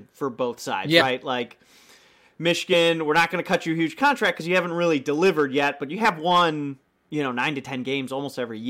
for both sides, yeah. right? Like Michigan, we're not going to cut you a huge contract because you haven't really delivered yet, but you have won, you know, nine to ten games almost every